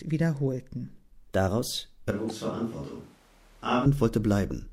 wiederholten. Daraus erwuchs Verantwortung. Arendt wollte bleiben,